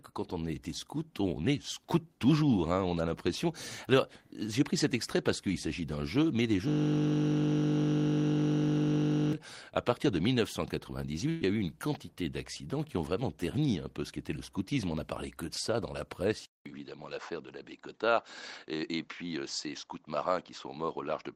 que quand on a été scout, on est scout toujours, hein, on a l'impression. Alors j'ai pris cet extrait parce qu'il s'agit d'un jeu, mais les jeux à partir de 1998, il y a eu une quantité d'accidents qui ont vraiment terni un peu ce qu'était le scoutisme, on n'a parlé que de ça dans la presse, il y a eu évidemment l'affaire de l'abbé Cotard, et, puis euh, ces scouts marins qui sont morts au large de